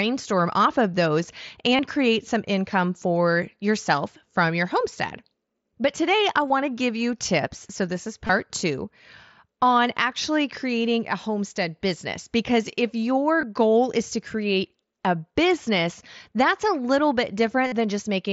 brainstorm off of those and create some income for yourself from your homestead. But today I want to give you tips. So this is part two on actually creating a homestead business because if your goal is to create a business, that's a little bit different than just